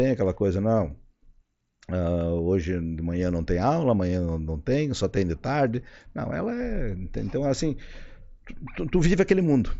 aquela coisa, não. Uh, hoje de manhã não tem aula, amanhã não tem, só tem de tarde. Não, ela é. Então, assim, tu, tu vive aquele mundo.